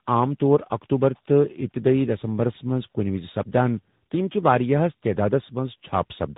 عام طور اكتوٗبر تہٕ اِپتِدٲیی دِسمبرس منز كٗنہِ وِزِ سپدان تہٕ ِیم چھِ وارِیاہس تادادس منز چھاپ سپدان